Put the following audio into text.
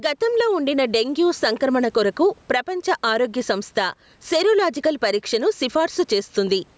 గతంలో ఉండిన డెంగ్యూ సంక్రమణ కొరకు ప్రపంచ ఆరోగ్య సంస్థ సెరోలాజికల్ పరీక్షను సిఫార్సు చేస్తుంది.